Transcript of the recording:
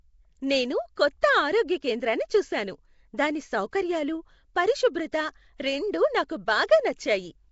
నేను కొత్త ఆరోగ్య కేంద్రాన్ని చూశాను, దాని సౌకర్యాలు, పరిశుభ్రత రెండూ నాకు బాగా నచ్చాయి.